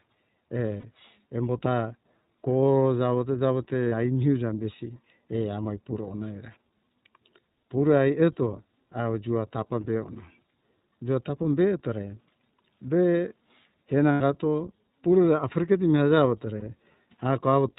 embo ta koro jawoto jawote aimi huja besi e amai puro hona era puro ai eto awo jiwai tapa behona de be tore henangato purore afuruketo umo ima jawotore ako auwo